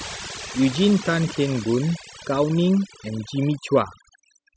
Eugene Tan Kheng Boon Gao Ning and Jimmy Chua